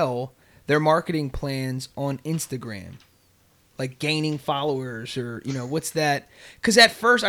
their marketing plans on Instagram? Like gaining followers, or you know, what's that? Because at first, I